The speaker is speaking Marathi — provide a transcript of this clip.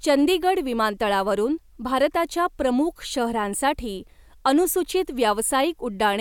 चंदीगड विमानतळावरून भारताच्या प्रमुख शहरांसाठी अनुसूचित व्यावसायिक उड्डाणे